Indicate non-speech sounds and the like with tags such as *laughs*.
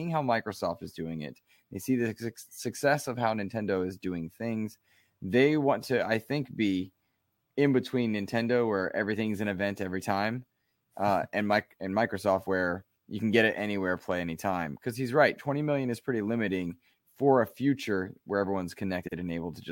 how Microsoft is doing it. They see the su- success of how Nintendo is doing things. They want to, I think, be in between Nintendo, where everything's an event every time, uh, *laughs* and Mike and Microsoft, where you can get it anywhere, play anytime. Because he's right, twenty million is pretty limiting for a future where everyone's connected and able to